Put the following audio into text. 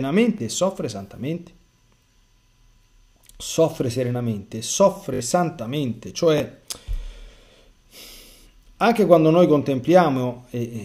serenamente e soffre santamente. Soffre serenamente, soffre santamente, cioè anche quando noi contempliamo, e, e